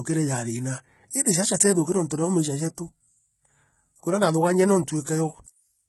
tukirijaa thiina. Iindi tia ciaca untu nio maisha jeetu, kwirio ndaathuganagia inya no ntuike yo